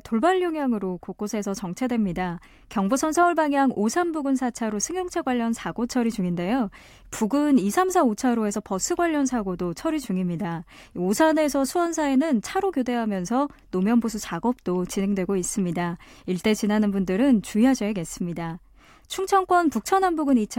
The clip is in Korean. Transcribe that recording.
돌발 용량으로 곳곳에서 정체됩니다. 경부선 서울 방향 오산 부근 4차로 승용차 관련 사고 처리 중인데요. 부근 2, 3, 4, 5차로에서 버스 관련 사고도 처리 중입니다. 오산에서 수원 사이는 차로 교대하면서 노면 보수 작업도 진행되고 있습니다. 일대 지나는 분들은 주의하셔야겠습니다. 충청권 북천안 부근